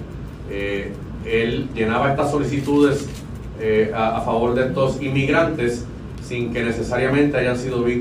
Eh, él llenaba estas solicitudes eh, a, favor de estos inmigrantes sin que necesariamente hayan sido